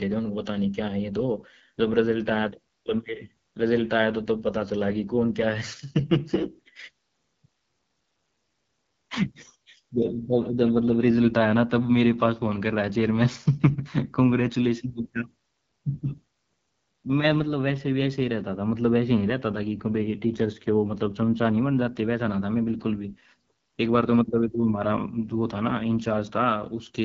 थे उनको पता नहीं क्या है ये दो जब रिजल्ट आया तो तो रिजल्ट आया तो तब पता चला कि कौन क्या है जब जब- जब मतलब रिजल्ट आया ना तब मेरे पास फोन कर रहा है चेयरमैन कॉन्ग्रेचुलेशन मैं मतलब वैसे भी ऐसे ही रहता था मतलब ऐसे नहीं रहता था कि कभी टीचर्स के वो मतलब चमचा नहीं बन जाते वैसा ना था मैं बिल्कुल भी एक बार तो मतलब ये जो हमारा वो था ना इंचार्ज था उसके